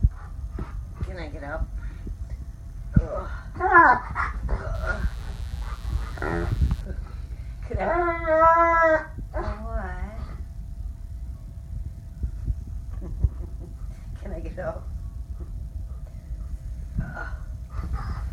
Can I get up? Could I? What? Can I get up?